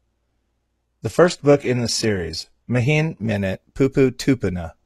The first book in the series, Mihin menet Pupu Tupuna?